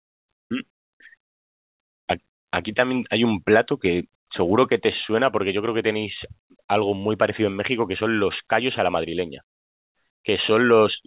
a- Aquí también hay un plato que seguro que te suena porque yo creo que tenéis algo muy parecido en México que son los callos a la madrileña, que son los,